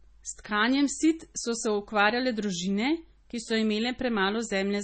S tkanjem sit so se ukvarjale družine, ki so imele premalo zemlje